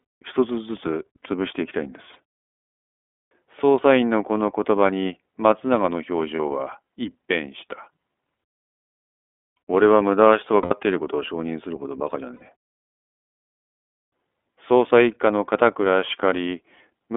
一つずつ潰していきたいんです。捜査員のこの言葉に松永の表情は一変した。俺は無駄足と分っていることを承認することばかじゃねえ。捜査一課の片倉しかり、無